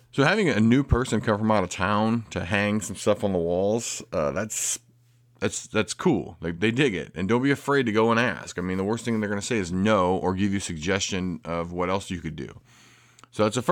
so having a new person come from out of town to hang some stuff on the walls, uh, that's that's that's cool. Like they dig it, and don't be afraid to go and ask. I mean, the worst thing they're going to say is no, or give you suggestion of what else you could do. So that's the